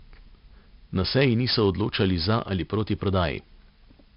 Na seji niso odločali za ali proti prodaji.